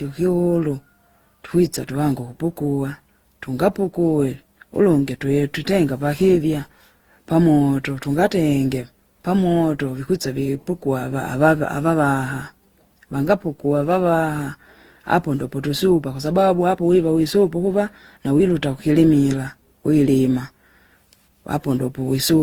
ukiwulu twikitsa tuvange ukupukua. Tungapukuwe, ulungi twitwitenga pakivya pamoto, tungatengeo, pamoto vikwisa vipukwa ava- avava- avavaha, vangapukue avavaha, apo ndopotusyupa kwasababu apo wiva wisupa ukuva, nawiruta kukilimira, wirima, apo ndopowisupa